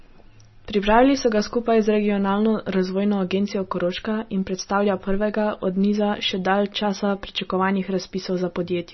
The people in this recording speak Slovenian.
Pripravili so ga skupaj z Regionalno razvojno agencijo Koroška in predstavlja prvega od niza že dalj časa pričakovanih razpisov za podjetja.